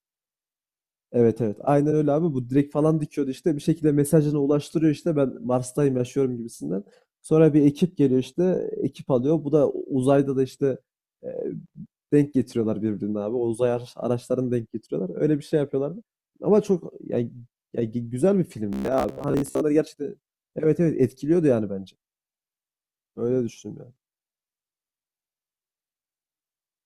Evet evet. Aynen öyle abi. Bu direkt falan dikiyordu işte. Bir şekilde mesajını ulaştırıyor işte. Ben Mars'tayım yaşıyorum gibisinden. Sonra bir ekip geliyor işte. Ekip alıyor. Bu da uzayda da işte e, denk getiriyorlar birbirine abi. O uzay ara- araçlarını denk getiriyorlar. Öyle bir şey yapıyorlardı. Ama çok yani, yani gü- güzel bir filmdi ya abi. Hani insanlar gerçekten evet evet etkiliyordu yani bence. Öyle düşünüyorum